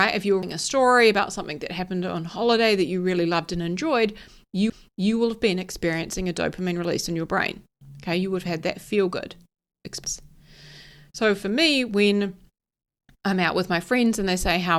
Right? If you're a story about something that happened on holiday that you really loved and enjoyed, you will have been experiencing a dopamine release in your brain. Okay, you would have had that feel good experience. So for me, when I'm out with my friends and they say, How